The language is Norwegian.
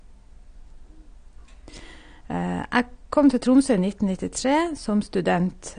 Jeg kom til Tromsø i nitten nittitre, som student.